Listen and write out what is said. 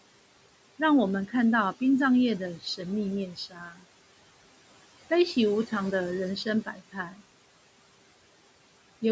让我们看到殡葬业的神秘面纱。悲喜无常的人生百态，也